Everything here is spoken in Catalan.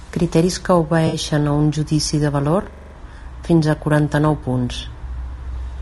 Criteris que obeeixen a un judici de valor: fins a quaranta-nou punts.